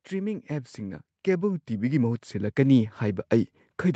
Streaming ꯑꯦꯞꯁꯤꯡꯅ cable TV. ꯒꯤ ꯃꯍꯨꯠ ꯁꯤꯜꯂꯛꯀꯅꯤ ꯍꯥꯏꯕ ꯑꯩ